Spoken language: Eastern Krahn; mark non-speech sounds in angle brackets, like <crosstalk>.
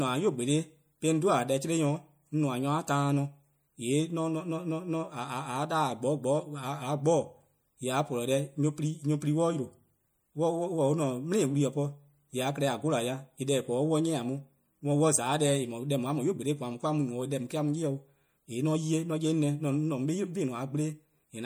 :ne-a 'nynuu: :gbolo'+ 'nyne bo 'de 'on no-a deh 'chle-nyor, 'on no-a nyor+-a taan nor, :yee' <hesitation> :mor :a gbon-dih :a polo deh :mor <hesitation> nyor+-p+ 'yle, <hesitation> on :taa an-a' 'mlen-wlu+ po :yee' :a klehkpeh :a gola-dih :yee' deh :eh :korn-a :mor 'on 'nyi-eh :a uh 'de mor :mor on :za 'o deh :eh :mor 'nynuu: :gbolo+ deh :daa eh-: a mu no-' 'o deh :daa eh-: a mu 'ye 'o, :yee' :mor 'on 'ye-eh 'on 'ye 'an neh 'mor-: 'on 'bei' :nyene-: :mor :a gble-eh' :yee'